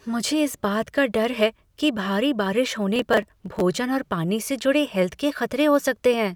मुझे इस बात का डर है कि भारी बारिश होने पर भोजन और पानी से जुड़े हैल्थ के खतरे हो सकते हैं।